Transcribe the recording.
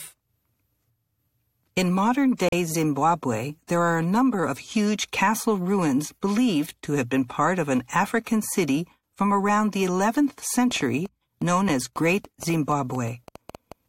In modern day Zimbabwe, there are a number of huge castle ruins believed to have been part of an African city from around the 11th century known as Great Zimbabwe.